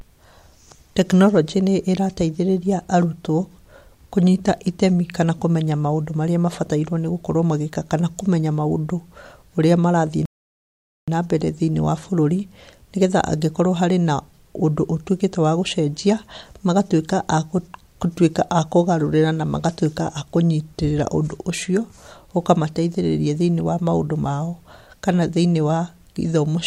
Tekinoronjĩ nĩ ĩrateithĩrĩria arutwo kũnyita itemi kana kũmenya maũndũ marĩa mabatairwo nĩgũkorwo magĩka kana kũmenya maũndũ ũrĩa marathiĩ nambere thĩ-inĩ wa bũrũri, nĩgetha angĩkorwo harĩ na ũndũ ũtwĩkĩte wa gũcenjia, magatwĩka a akutwĩka a kũgarũra na magatwĩka a kũnyitĩrĩra ũndũ ũcio, ũkamateithĩrĩria thĩ-inĩ wa maũndũ mao kana thĩ-inĩ wa ithomo